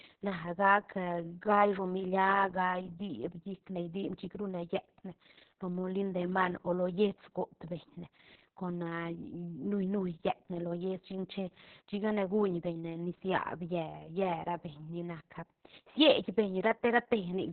na gac gaí shomiil líaa gaí diip llicne diip chic rune yetne ro molin de maan o lo yiets got beñne con nui nui yetne lo yiets chic ne che chicane guuñ beñ ne nisiab lle- lle ra beñ ni nac a shied beñ ra te ra te nic